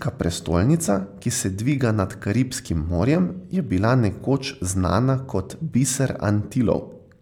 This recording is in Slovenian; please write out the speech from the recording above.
prestolnica, ki se dviga nad Karibskim morjem, je bila nekoč znana kot Biser Antilov.